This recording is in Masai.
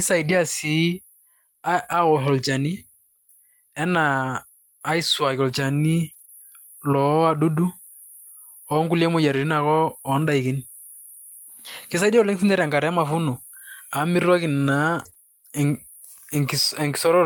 nisaidia sii awosh olchani enaa aisuaki olchani loo wadudu o nkulie moyiaritin ake o ndaikin. Kisaidi oleng' siinye tenkata e mavuno amu mitoki naa enkisorote